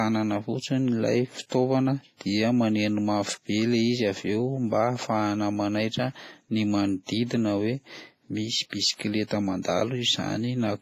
tanana fotsiny ilay fitaovana dia maneno mafy be ilay izy avy eo mba hahafahana manaitra ny manodidina hoe misy bisikleta mandalo izany na